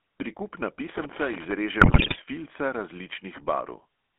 Prikupna pisemca izrežemo iz filca različnih barv.